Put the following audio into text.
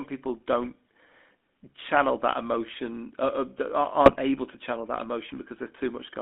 people don't channel that emotion uh, uh aren't able to channel that emotion because there's too much